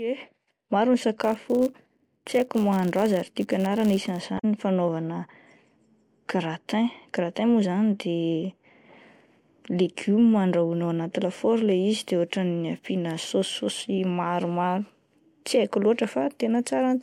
Ye, maro ny sakafo tsy haiko ny mahandro azy ary tiako hianarana isan'izany ny fanaovana gratin, gratin mo zany de legioma andrahoana anaty lafaoro ilay izy de otrany ampiana sôsisôsy maromaro tsy haiko loatra fa tena tsara ny